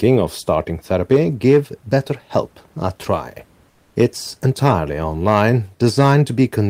of starting therapy, give BetterHelp a try. It's entirely online, designed to be